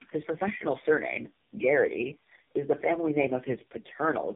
His professional surname, Garity, is the family name of his paternal